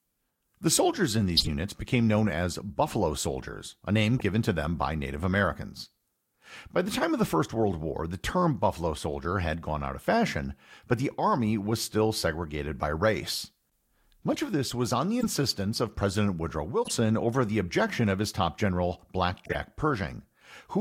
The soldiers in these units became known as Buffalo Soldiers, a name given to them by Native Americans. By the time of the First World War, the term Buffalo Soldier had gone out of fashion, but the Army was still segregated by race. Much of this was on the insistence of President Woodrow Wilson over the objection of his top general, Black Jack Pershing, who